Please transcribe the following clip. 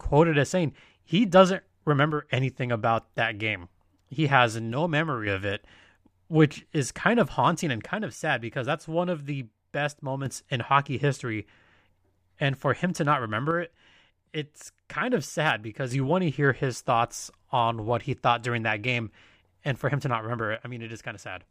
quoted as saying he doesn't remember anything about that game. He has no memory of it, which is kind of haunting and kind of sad because that's one of the best moments in hockey history. And for him to not remember it, it's kind of sad because you want to hear his thoughts on what he thought during that game. And for him to not remember it, I mean, it is kind of sad.